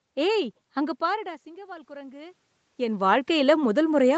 ஏய் அங்க பாருடா சிங்கவால் குரங்கு. என் வாழ்க்கையில முதல் முறையா